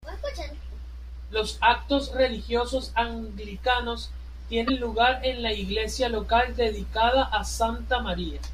Los actos religiosos anglicanos, tienen lugar en la iglesia local dedicada a Santa María.